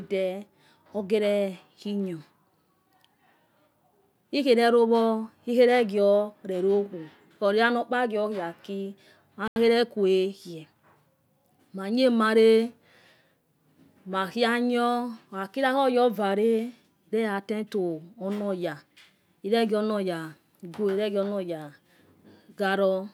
ogere khie iknor. ekherelowo ikheregio relokuu oya nukpa gio khie aki makhere kua khie ma iehie emale ma klue aknor. qkhakilo oya ovare nime altend to anoya. llegionoya gua lle gio ichalo